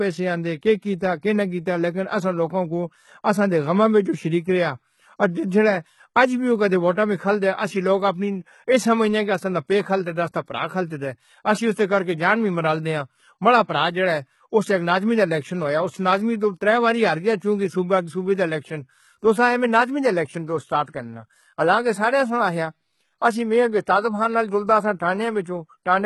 گیتا کینا گیتا لیکن اثر لوگاں کو آسان دے آج بھی۔ اُس نازمی نے الیکشن ہویا، اُس نازمی جو الیکشن دو ساہے میں الیکشن کو سٹارٹ کرنا۔ عارفت